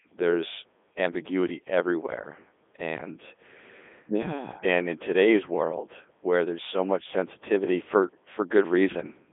there's ambiguity everywhere, and yeah, and in today's world where there's so much sensitivity for for good reason